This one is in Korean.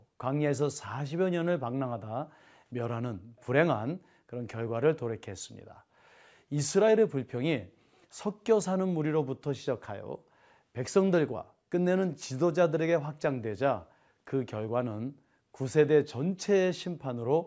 광야에서 40여 년을 방랑하다 멸하는 불행한 그런 결과를 도래케 했습니다. 이스라엘의 불평이 섞여 사는 무리로부터 시작하여 백성들과 끝내는 지도자들에게 확장되자 그 결과는 9세대 전체의 심판으로